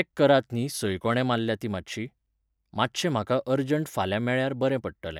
करात न्ही संय कोणें मारल्या ती मातशी. मातशें म्हाका अरजंट फाल्यां मेळ्यार बरें पडटलें